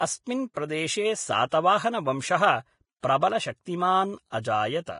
अस्मिन् प्रदेशे सातवाहनवंशः प्रबलशक्तिमान् अजायत।